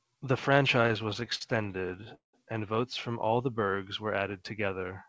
The franchise was extended, and votes from all the burghs were added together.